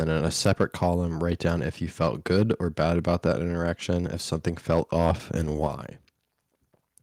then in a separate column, write down if you felt good or bad about that interaction, if something felt off, and why.